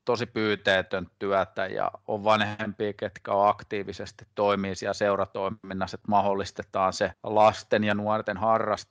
tosi pyyteetön työtä ja on vanhempia, ketkä on aktiivisesti toimii siellä seuratoiminnassa, että mahdollistetaan se lasten ja nuorten harrastaminen.